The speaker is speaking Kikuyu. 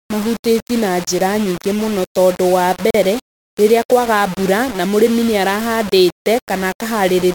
Mahutĩti na njĩra nyingĩ múno tondũ wa mbere, rĩrĩa kwaga mbura, na mũrĩmi nĩarahandĩte kana akaharĩrĩri